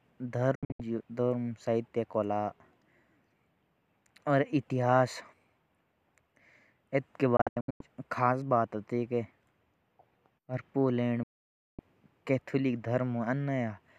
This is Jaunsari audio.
और वहाँ पे अगर कोई लड़का लड़की